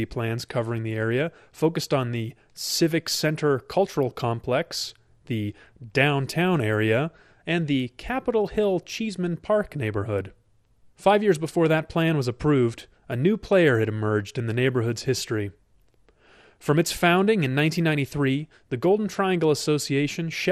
plans covering the area focused on the Civic Center Cultural Complex, the downtown area, and the Capitol Hill Cheesman Park neighborhood. Five years before that plan was approved, a new player had emerged in the neighborhood's history. From its founding in 1993, the Golden Triangle Association